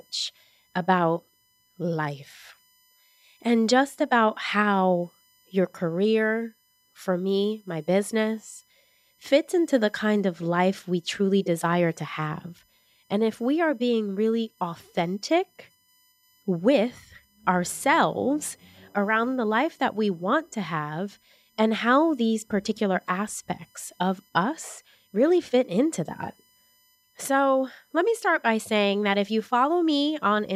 about life and just about how your career, for me, my business, fits into the kind of life we truly desire to have. And if we are being really authentic with ourselves around the life that we want to have and how these particular aspects of us really fit into that. So, let me start by saying that if you follow me on